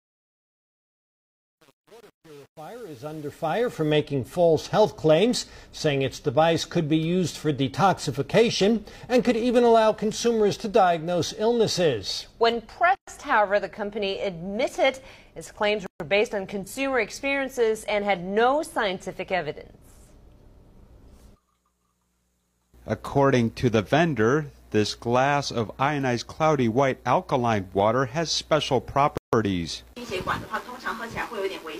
with Tatung to produce a water purifier is under fire for making false health claims, saying its device could be used for detoxification and could even allow consumers to diagnose illnesses. When pressed, however, the company admitted its claims were based on consumer experiences and had no scientific evidence. According to the vendor, this glass of ionized cloudy white alkaline water has special properties. If